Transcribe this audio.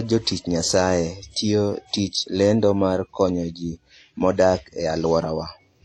Jotich Nyasaye: Tiyo tij lendo mar konyo ji modak e alworawa.